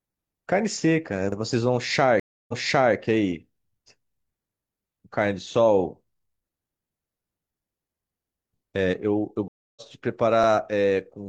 Carne seca, é, vocês vão charque aí, carne de sol. É, eu, eu gosto de preparar é, com